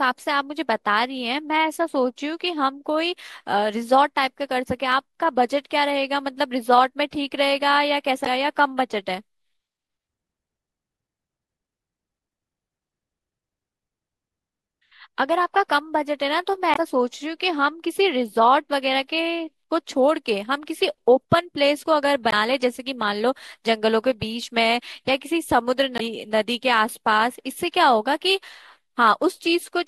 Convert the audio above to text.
हिसाब से आप मुझे बता रही हैं मैं ऐसा सोच रही हूँ कि हम कोई रिजॉर्ट टाइप का कर सके आपका बजट क्या रहेगा मतलब रिजॉर्ट में ठीक रहेगा या कैसा या कम बजट है अगर आपका कम बजट है ना तो मैं ऐसा सोच रही हूँ कि हम किसी रिजॉर्ट वगैरह के को छोड़ के हम किसी ओपन प्लेस को अगर बना ले जैसे कि मान लो जंगलों के बीच में या किसी समुद्र नली नदी के आसपास इससे क्या होगा कि हाँ उस चीज को